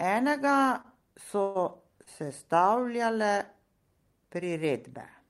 Enega so sestavljale priredbe.